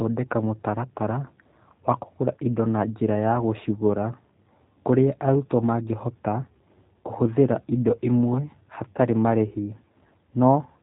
gũthondeka mũtaratara wa kũgũra indo na njĩra ya gũcigũra, kũrĩa arutwo mangĩhota kũhũthĩra indo imwe hatarĩ marĩhi, no